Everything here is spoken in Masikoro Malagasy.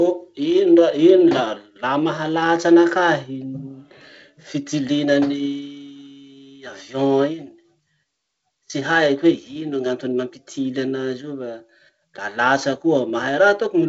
Oh, ino ra, iny la la mahalatsa anakahy iny fitilinan'ny avion iny. Tsy haiko hoe ino gn'antony mampitily anazy io fa da latsa koa aho. Mahay raha ataoko